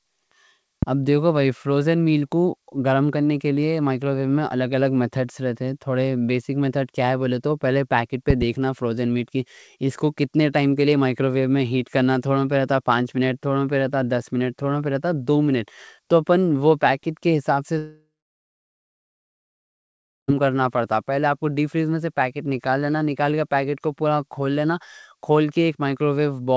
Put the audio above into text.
اب دیکھو بھائی، فروزن میل کو گرم کرنے کے لیے مائیکرو ویو میں الگ الگ میتھڈس رہتے تھوڑے بیسک میتھڈ کیا ہے بولے تو، پہلے پیکٹ پہ دیکھنا فروزن میل کی اس کو کتنے ٹائم کے لیے مائیکرو ویو میں ہیٹ کرنا تھوڑوں پہ رہتا پانچ منٹ، تھوڑوں پہ رہتا دس منٹ، تھوڑوں پہ رہتا دو منٹ تو اپن وہ پیکٹ کے حساب سے، کرنا پڑتا پہلے آپ کو ڈی فریزر میں سے پیکٹ نکال دینا، نکال کے پیکٹ کو پورا کھول دینا کھول کے ایک مائیکرو ویو باؤل